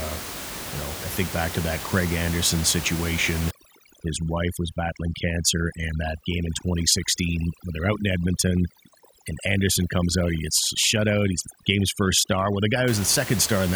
uh, you know I think back to that Craig Anderson situation. His wife was battling cancer, and that game in 2016 where they're out in Edmonton and Anderson comes out. He gets shut out. He's the game's first star. Well, the guy who's the second star in